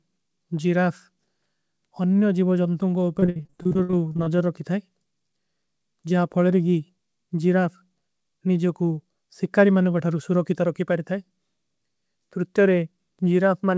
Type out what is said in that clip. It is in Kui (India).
ଜୀରାଫ ଅନ୍ଯୋ ଜୀଵୋ ଜଂତୋଂ କୋ ଉପରେ ତୁରୁରୁ ନଜର। ରୋଖୀ ଥାଈ ଜିଯାଁ ଫଲେରିଗୀ ଜୀରାଫ ନିଜୋ କୂ ସିକାରୀ ମାନଵଥାରୂ। ସୁରୋଖୀ ତରୋଖୀ ପାରୀ ଥାଈ ଦୁର୍ତ୍ଯୋରେ ଜୀରାଫ